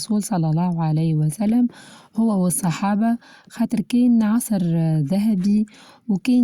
صلى الله عليه وسلم هو والصحابة خاطر كان عصر ذهبي وكان